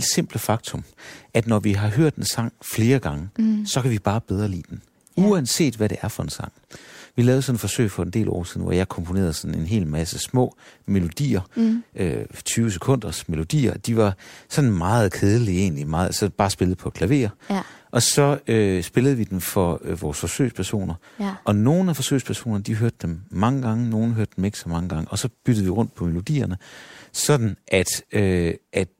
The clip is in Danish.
simple faktum, at når vi har hørt en sang flere gange, mm. så kan vi bare bedre lide den. Yeah. Uanset hvad det er for en sang. Vi lavede sådan et forsøg for en del år siden, hvor jeg komponerede sådan en hel masse små melodier, mm. øh, 20 sekunders melodier. De var sådan meget kedelige egentlig, meget, så bare spillet på klaver. Ja. Og så øh, spillede vi den for øh, vores forsøgspersoner. Ja. Og nogle af forsøgspersonerne, de hørte dem mange gange, nogle hørte dem ikke så mange gange. Og så byttede vi rundt på melodierne, sådan at, øh, at